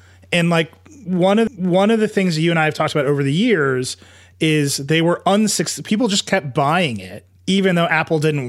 and like one of the things that you and I have talked about over the years is they were unsuccessful. People just kept buying it, even though Apple didn't